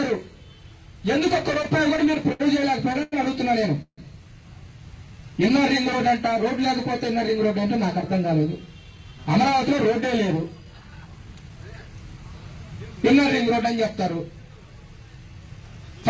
ఎందుకు ఒక్క రూపాయి కూడా మీరు ప్రొవ్యూ చేయలేకపోయారని అడుగుతున్నా నేను ఇన్నర్ రింగ్ రోడ్ అంట రోడ్ లేకపోతే ఇన్నర్ రింగ్ రోడ్ అంటే నాకు అర్థం కాలేదు అమరావతిలో రోడ్డే లేదు ఇన్నర్ రింగ్ రోడ్ అని చెప్తారు